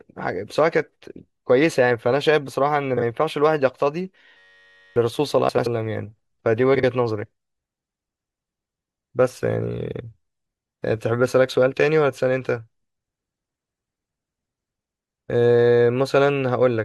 حاجة- بصراحة كانت كويسة يعني فانا شايف بصراحة ان ما ينفعش الواحد يقتدي بالرسول صلى الله عليه وسلم يعني فدي وجهة نظري بس يعني آه، تحب أسألك سؤال تاني ولا تسأل أنت؟ آه، مثلا هقولك